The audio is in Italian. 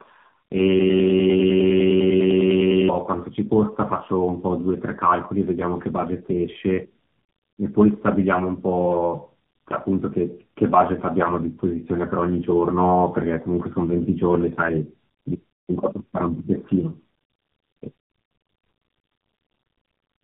E po' quanto ci costa, faccio un po' due o tre calcoli, vediamo che budget esce e poi stabiliamo un po' appunto che, che budget abbiamo a disposizione per ogni giorno, perché comunque sono 20 giorni, sai mi mi vado a fare un bigliettino.